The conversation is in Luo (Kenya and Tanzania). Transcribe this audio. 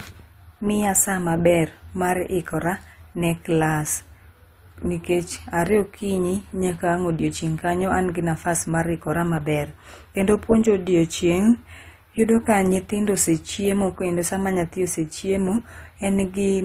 miya saa maber mar ikora ne klas nikech are okinyi nyaka ang'o odiechieng' kanyo an gi nafas mar ikora maber. Kendo puonjo odiechieng' yudo ka nyithindo osechiemo kendo sama nyathi osechiemo en gi